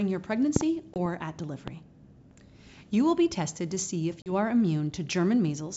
your pregnancy or at delivery you will be tested to see if you are immune to German measles,